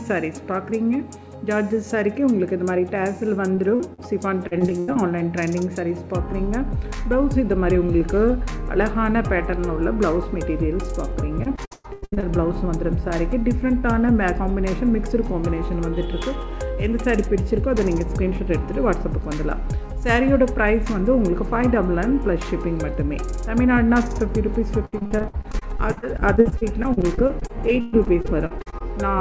சாரீஸ் பார்க்குறீங்க ஜார்ஜெட் சாரிக்கு உங்களுக்கு இது மாதிரி டேசில் வந்துடும் chiffon trending online trending sarees பார்க்குறீங்க ப்ளவுஸ் இந்த மாதிரி உங்களுக்கு அழகான பேட்டர்னில் உள்ள ப்ளவுஸ் மெட்டீரியல்ஸ் பார்க்குறீங்க டிசைனர் ப்ளவுஸ் வந்துடும் சாரிக்கு டிஃப்ரெண்ட்டான மே காம்பினேஷன் மிக்சடு காம்பினேஷன் வந்துட்டுருக்கு எந்த சாரி பிடிச்சிருக்கோ அதை நீங்கள் ஸ்க்ரீன்ஷாட் எடுத்துகிட்டு வாட்ஸ்அப்புக்கு வந்துடலாம் சாரியோட ப்ரைஸ் வந்து உங்களுக்கு five double nine plus shipping மட்டுமே தமிழ்நாடுனா fifty rupees fifteen charge other other ஸ்டேட்னா உங்களுக்கு எயிட்டி ருபீஸ் வரும் நான்